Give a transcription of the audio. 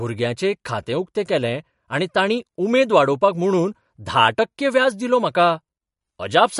भुरग्याचें एक खातें उकतें केलें आनी तांणी उमेद वाडोवंक म्हुणून धा टक्के व्याज दिलो म्हाका! अजाप